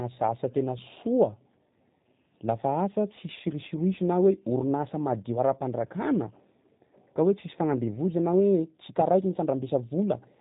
gn'as- asa tena soa, lafa asa tsisy risoriso na hoe orinasa madio ara-pandrakana ka hoe tsisy fagnandevozana hoe tsy taraiky gny fandrambesa vola